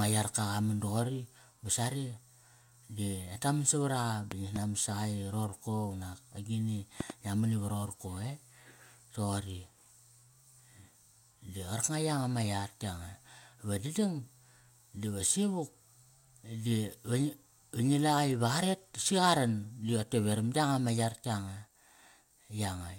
nga yar ka qa man doqori, va sare, di ngia taman savaraqa di ngi sananbat saqa i roqorko unak agin, ngia man iva roqorko. E, toqori. Di qarkanga yanga ma yar yanga. Ve dadang di ve sivuk, di ve ngi la qa ive qa ret si qa ran. Di ote veram yanga ma yar yanga. Yanga